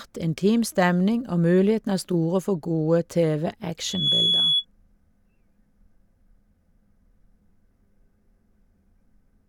fart, intim stemning, og mulighetene er store for gode tv-actionbilder.